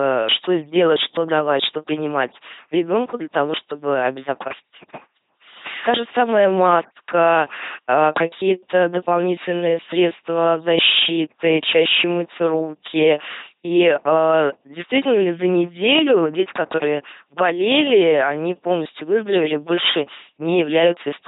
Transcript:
что сделать, что давать, что принимать ребенку для того, чтобы обезопасить себя? Та же самая маска, а, какие-то дополнительные средства защиты, чаще мыть руки. И а, действительно ли за неделю дети, которые болели, они полностью выздоровели, больше не являются